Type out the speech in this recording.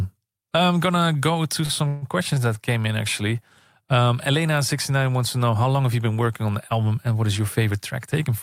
i'm gonna go to some questions that came in actually um, elena 69 wants to know how long have you been working on the album and what is your favorite track taken